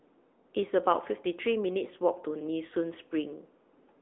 It's about fifty three minutes' Walk to Nee Soon SPRING